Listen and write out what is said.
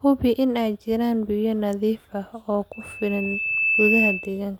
Hubi in ay jiraan biyo nadiif ah oo ku filan gudaha digaagga.